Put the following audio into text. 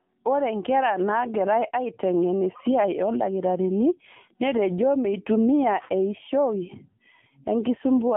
Ore nkera nagirae aitengen esiai oldakitarini netejo meitumia eishio enkisambuare